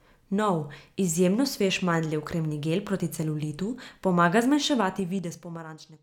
Nov, izjemno svež Mandljev kremni gel proti celulitu pomaga zmanjševati videz pomarančne